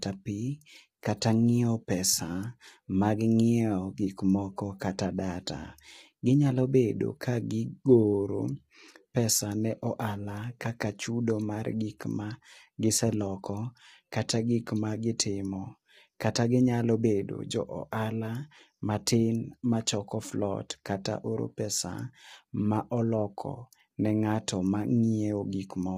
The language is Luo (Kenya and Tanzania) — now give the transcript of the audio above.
pi, kata ng'iewo pesa mag ng'iewo gik moko kata data. Ginyalo bedo ka gigolo opesa ne ohala, kaka chudo mar gik ma giseloko kata gik magitimo. Kata ginyalo bedo jo ohala matin machoko float. Kata oro pesa ma oloko ni ng'at mang'iewo gik